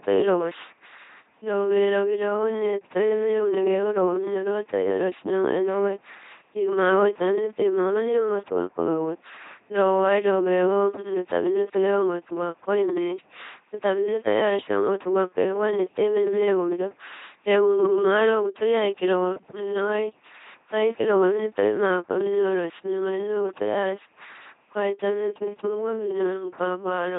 toi logo si, loge logilogo nne toi omei, egu nege ogo logomino lo toi orosi, nagaino ogo ligaogo itamino tee mau mani on-otugakogekui. Lougai logeogo nno tapinoro toi on-otugakoimei, nno tapinoro toi arose on-orugakeigua tee menme, egu miro, egu murumaro toi aike logomiro nagai toi aike logomino makomino orosi nagaino toi arose nka itamino tuntungua miro nka paro